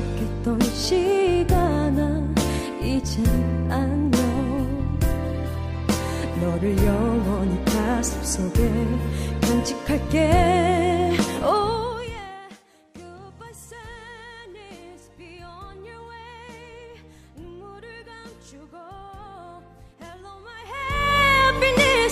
시간아 이젠 안녕 너를 영원히 가슴속에